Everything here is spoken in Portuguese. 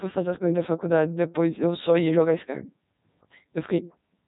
pra fazer as coisas da faculdade, depois eu só ia jogar Skyrim. Eu fiquei